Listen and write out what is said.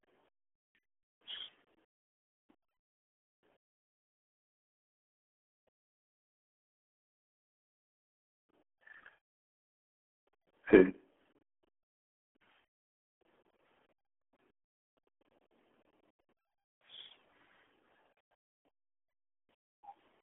sí.